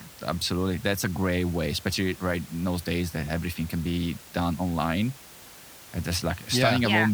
absolutely. That's a great way, especially right in those days that everything can be done online. It's uh, just like starting yeah. a yeah. own